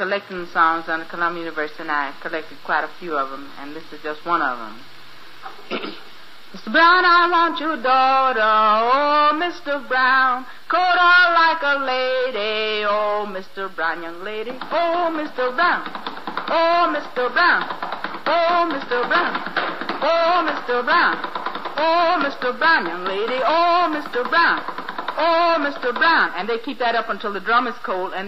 collecting songs on the Columbia University, and I collected quite a few of them, and this is just one of them. Mr. Brown, I want your daughter, oh, Mr. Brown. Coat her like a lady, oh, Mr. Brown, young lady. Oh, Mr. Brown, oh, Mr. Brown, oh, Mr. Brown, oh, Mr. Brown, oh, Mr. Brown, young lady, oh, Mr. Brown. Oh, Mr. Brown. And they keep that up until the drum is cold, and